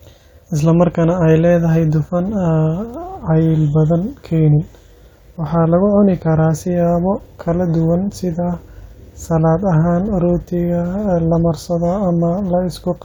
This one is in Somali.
isla markaana ay leedahay dufan aan cayil badan keenin. Waxaa lagu cuni karaa siyaabo kala duwan sida salad ahaan, rootiga la marsado, ama la isku